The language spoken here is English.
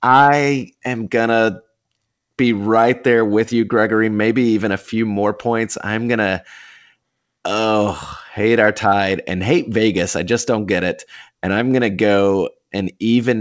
I am gonna be right there with you, Gregory. Maybe even a few more points. I'm gonna oh hate our tide and hate Vegas. I just don't get it. And I'm gonna go an even